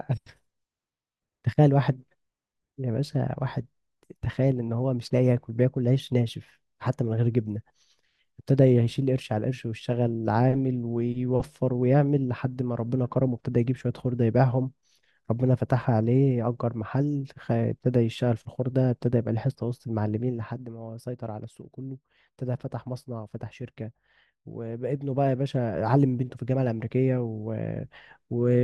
تخيل واحد يا باشا واحد تخيل ان هو مش لاقي ياكل بياكل عيش ناشف حتى من غير جبنه ابتدى يشيل قرش على قرش ويشتغل عامل ويوفر ويعمل لحد ما ربنا كرمه ابتدى يجيب شوية خردة يبيعهم ربنا فتحها عليه أجر محل خ- ابتدى يشتغل في الخردة ابتدى يبقى ليه حصة وسط المعلمين لحد ما هو سيطر على السوق كله ابتدى فتح مصنع فتح شركة وابنه بقى يا باشا علم بنته في الجامعة الأمريكية و... وبنته